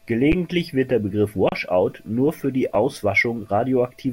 Gelegentlich wird der Begriff "Wash-out" nur für die Auswaschung radioaktiven